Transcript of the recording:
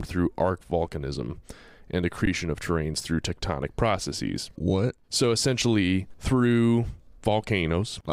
through arc volcanism and accretion of terranes through tectonic processes. What? So, essentially, through volcanoes.